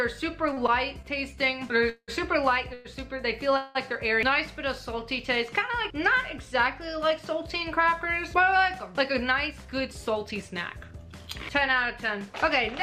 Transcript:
they're super light tasting. They're super light, they're super, they feel like they're airy. Nice bit of salty taste. Kind of like, not exactly like saltine crackers, but I like them. Like a nice, good salty snack. 10 out of 10. Okay,